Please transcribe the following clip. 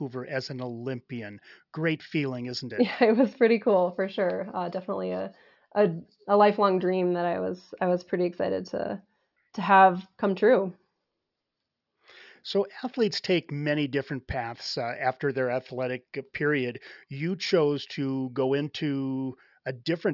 as an Olympian. Great feeling, isn't it? Yeah, it was pretty cool for sure. Uh, definitely a, a, a lifelong dream that I was I was pretty excited to to have come true. So athletes take many different paths uh, after their athletic uh, period. You chose to go into a different